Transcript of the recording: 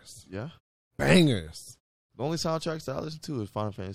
Yeah. Bangers. The only soundtracks that I listen to is Final Fantasy